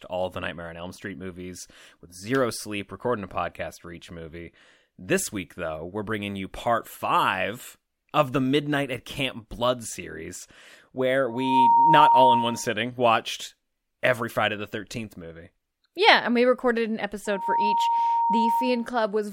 all the Nightmare on Elm Street movies with zero sleep, recording a podcast for each movie. This week, though, we're bringing you part five of the Midnight at Camp Blood series, where we not all in one sitting watched every Friday the Thirteenth movie. Yeah, and we recorded an episode for each. The Fiend Club was